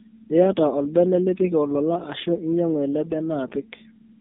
iyata olbene lipik ololaa ashu inyangu ele bene apik